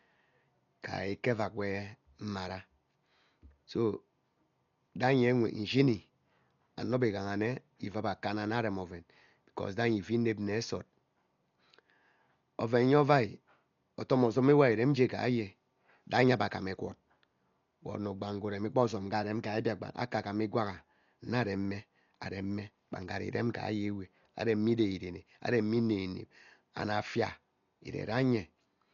ghai ike evak we amara so daihiwe nshini ano be ighama nne ivuu ebe akana arem oven because rainye ivuu inep nne ke esot oven ye ovai odom ozom ewe ari irem igea gaihiye ranye ebe agham egweet we ono kpan ngee arem odom ozom kpan ngea rem uye gai biakpom akaa aghama igwaga nne areme areme ngari irem ngee gaiyewe areme ireireme ireme inep inep and afia ireremye